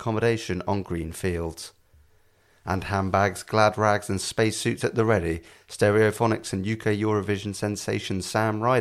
accommodation on green fields. And handbags, glad rags, and spacesuits at the ready, Stereophonics and UK Eurovision sensation Sam Ryder